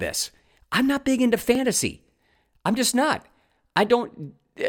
this. I'm not big into fantasy. I'm just not. I don't,